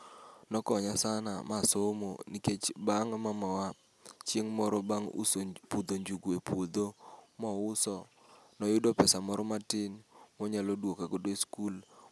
ne okonya sana ma asomo, nikech bang' mamawa chieng' moro bang' uso pudho njugu, e puodgo mouso, ne oyudo pesa moro matin monyalo duoka godo e sikul